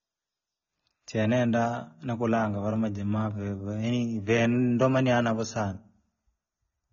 Chenenda nakulanga vala majaa ve- ve- yaani vee ndomana anavo sana.